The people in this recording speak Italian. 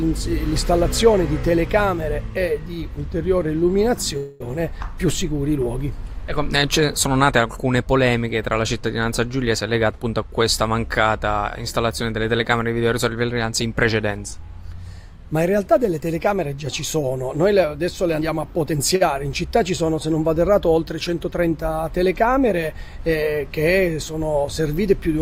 l'installazione di telecamere e di ulteriore illuminazione più sicuri i luoghi. Ecco, eh, sono nate alcune polemiche tra la cittadinanza giuliese legate appunto a questa mancata installazione delle telecamere video risolverlanza in precedenza ma in realtà delle telecamere già ci sono, noi le, adesso le andiamo a potenziare, in città ci sono se non vado errato oltre 130 telecamere eh, che sono servite più di